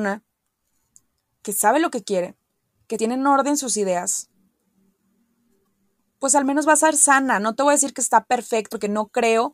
que sabe lo que quiere, que tiene en orden sus ideas, pues al menos va a ser sana. No te voy a decir que está perfecto porque no creo,